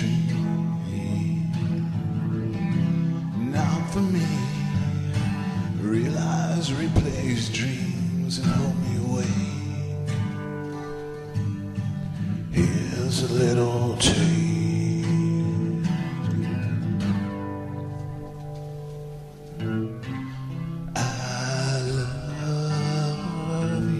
for me. Realize, replace dreams and hold me awake. Here's a little change.